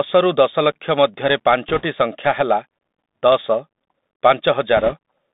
ଦଶରୁ ଦଶଲକ୍ଷ ମଧ୍ୟରେ ପଞ୍ଚୋଟି ସଂଖ୍ୟା ହେଲା, ଦଶ, ପାଞ୍ଚ ହଜାର,